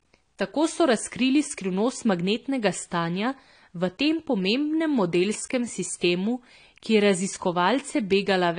Tako so razkrili skrivnost magnetnega stanja v tem pomembnem modelskem sistemu, ki je raziskovalce begala